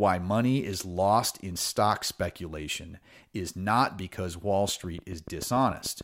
why money is lost in stock speculation is not because Wall Street is dishonest,